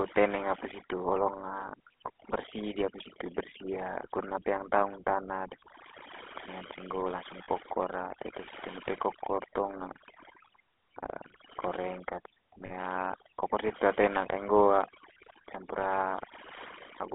teneng apa situ olong bersi di apa situ bersi kut na peang taung tana'd de kut ngance nggo langsung kokor tete situ, eme toe kokor tong goreng kat's. Eme kokor situ ata enak ai nggo campur agu